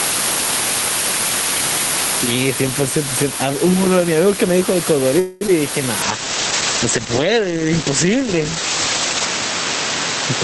Sí, 100% cierto. Ah, Hubo uno de mis amigos que me dijo el cocodrilo y dije, nah, no se puede, imposible,